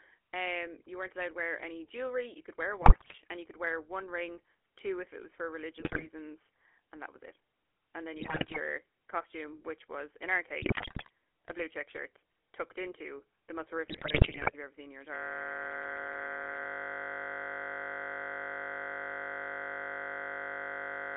Um, you weren't allowed to wear any jewelry. You could wear a watch, and you could wear one ring, two if it was for religious reasons, and that was it. And then you had your costume, which was in our case a blue check shirt tucked into the most horrific brown chinos you've ever seen in your entire